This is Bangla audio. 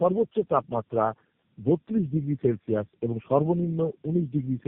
সর্বোচ্চ তাপমাত্রা বত্রিশ ডিগ্রি সেলসিয়াস এবং সর্বনিম্ন উনিশ ডিগ্রি